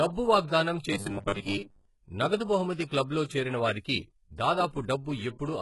డబ్బు వాగ్దానం చేసినప్పటికీ, నగదు బహుమతి క్లబ్లో చేరిన వారికి దాదాపు డబ్బు ఎప్పుడు